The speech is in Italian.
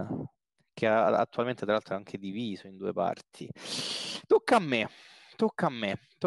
che ha- attualmente tra l'altro è anche diviso in due parti. Tocca a me, tocca a me,